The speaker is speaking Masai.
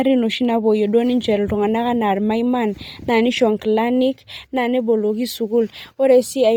garin oshi napuoi iltung'anak enaa irmaiman naa neisho inkilanik naa nemboloki school, ore sii